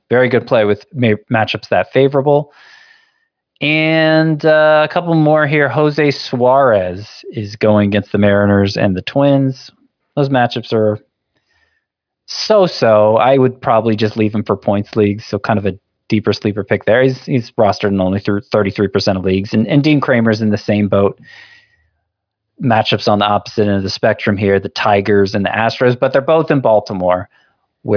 very good play with ma- matchups that favorable. And uh, a couple more here. Jose Suarez is going against the Mariners and the Twins. Those matchups are so so. I would probably just leave him for points leagues. So kind of a deeper sleeper pick there. He's he's rostered in only through 33% of leagues. And, and Dean Kremer's in the same boat matchups on the opposite end of the spectrum here the Tigers and the Astros, but they're both in Baltimore,